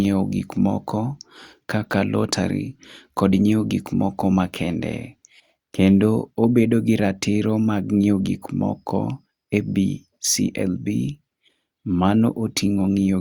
ng'iewo gik moko kaka lottery kod nyiewo gik moko makende, kendo obedo gi ratiro mar nyiewo gik moko e BCMB. Mano oting'o